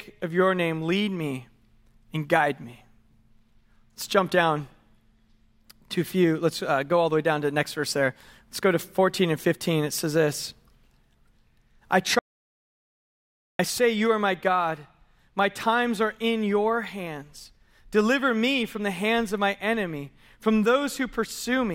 of your name, lead me and guide me. Let's jump down to a few. Let's uh, go all the way down to the next verse there. Let's go to 14 and 15. It says this I trust I say you are my God. My times are in your hands. Deliver me from the hands of my enemy, from those who pursue